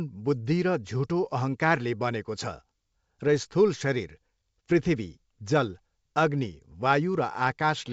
बुद्धि र झुठो अहङ्कारले भनेको छ र स्थूल शरीर पृथ्वी जल अग्नि वायु र आकाशले